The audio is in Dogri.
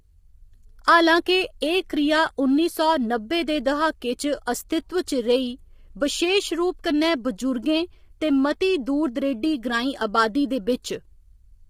हालाँकि, एह्‌‌ क्रिया उन्नी सौ नब्बै दे दहाके च अस्तित्व च रेही, बशेश रूप कन्नै बुजुर्गें ते मती दूर दरेडी ग्रांईं अबादी दे बिच्च।